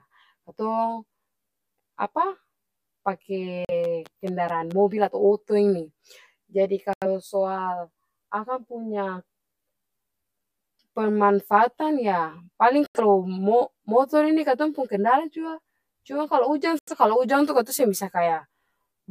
katong apa pake kendaraan mobil atau oto ini. Jadi kalu soal akang punya pemanfaat yah paling kalu mo-motor ini katong pung kendala jua cuma kalu ujang kalu ujang tuh katong seng bisa kaya